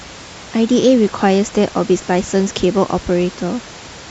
I D A requires that of its licensed cable operator